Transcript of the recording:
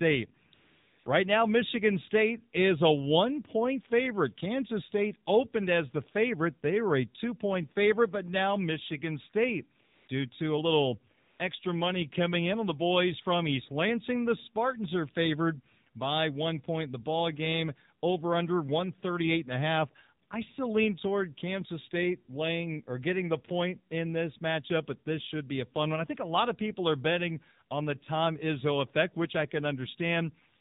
State. Right now, Michigan State is a one point favorite. Kansas State opened as the favorite. They were a two point favorite, but now Michigan State, due to a little extra money coming in on the boys from East Lansing, the Spartans are favored by one point in the ball game over under 138 and a half I still lean toward Kansas State laying or getting the point in this matchup, but this should be a fun one. I think a lot of people are betting on the Tom Izzo effect, which I can understand,